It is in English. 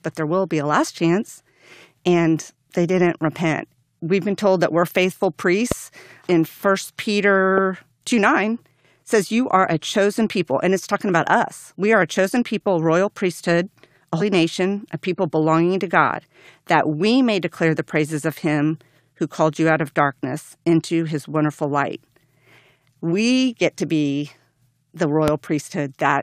but there will be a last chance, and they didn't repent we've been told that we're faithful priests in 1 Peter 2 9 says, You are a chosen people. And it's talking about us. We are a chosen people, royal priesthood, a holy nation, a people belonging to God, that we may declare the praises of him who called you out of darkness into his wonderful light. We get to be the royal priesthood that,